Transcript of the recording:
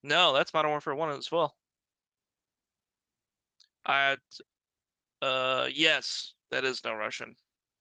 No, that's Modern Warfare 1 as well. I Uh, yes, that is no Russian.